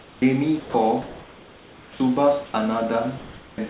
Amy Khor Subhas Anandan and